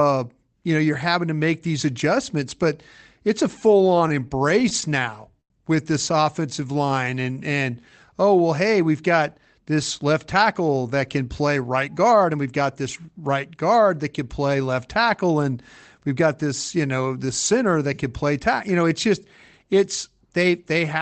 uh, you know, you're having to make these adjustments, but it's a full on embrace now with this offensive line and and oh well hey we've got this left tackle that can play right guard and we've got this right guard that can play left tackle and we've got this you know this center that can play tackle you know it's just it's they they have